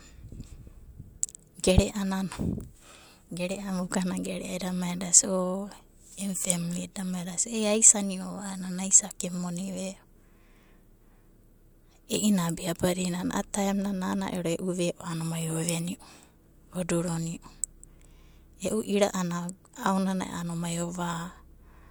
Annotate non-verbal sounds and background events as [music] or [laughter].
gereanana, geranai ogana gereava emu besenda [unintelligible] ada'mai eda'isanio eda sia o'aisania aisani'ova a'anana aisaku, emu vaku ve'o. I'iana abia badinana a'ai agona nana era e'u ve'o a'anana omai oveni'u, oduru'ni'u. E'u ira'ana aonanai a'anana omai ova